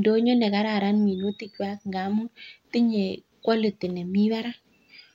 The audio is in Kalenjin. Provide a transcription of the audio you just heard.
ndonyo nekararan minutik kwak ngamun tinye quality nemii barak